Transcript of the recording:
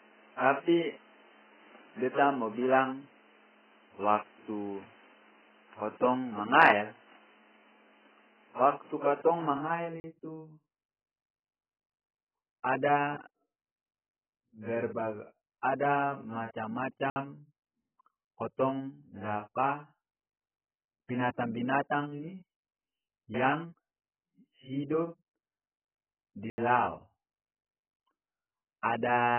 Tapi beta mau bilang waktu kotong mangael, waktu katong mangael itu, ada berbagai ada macam-macam kotong dapa binatang-binatang ini yang hidop di lao. Ada